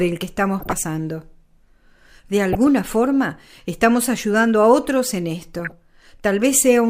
el que estamos pasando. De alguna forma, estamos ayudando a otros en esto. Tal vez sea un